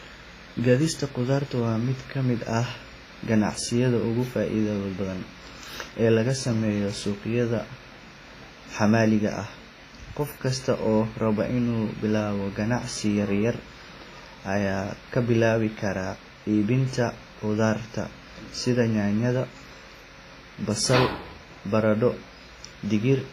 Gadista khudaarta waa mid ka mid ah ganacsiyada ugu faa’iidada badan ee laga sameeyo suuqyada maxalliga ah. Qof kasta oo raba inuu bilaabo ganacsi yar ayaa ka bilaabi kara iibinta khudaar sida yaanyo, basal, baradho, digir,